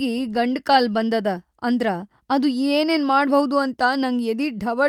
ಗಂಡಕಾಲ್ ಬಂದದ ಅಂದ್ರ ಅದು ಏನೇನ್‌ ಮಾಡಭೌದು ಅಂತ ನಂಗ್ ಎದಿ ಢವಢವ